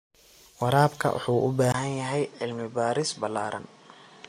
Waraabka wuxuu u baahan yahay cilmi baaris ballaaran.